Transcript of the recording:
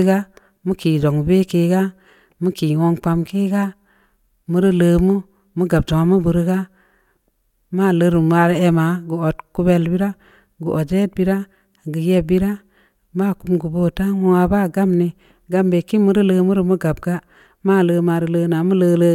ga'a mu ki rung bə kə ga mu k wam pam kii ga mure le mu mu gap tuuamu burga ma lurma a ma gu ɔe ku bə lura gu ɔe də pəra geu ye bəra ma kun gu buta wə ba gamnii gam bə kiin le ruwa gap ga ma lə mari le namu lələ